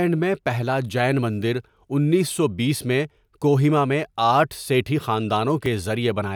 میں پہلا جین مندر انیس سو بیس میں کوہیما میں آٹھ سیٹھی خاندانوں کے ذریعے بنایا